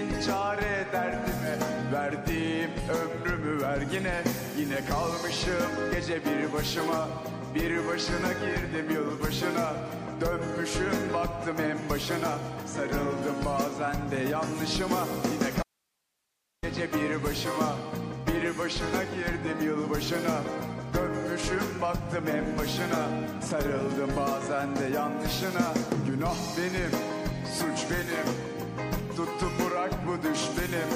çare derdime Verdiğim ömrümü vergine Yine kalmışım gece bir başıma bir başına girdim yıl başına Dönmüşüm baktım en başına Sarıldım bazen de yanlışıma Yine gece bir başıma bir başına girdim yıl başına Dönmüşüm baktım en başına Sarıldım bazen de yanlışına Günah benim, suç benim tuttu bırak bu düş benim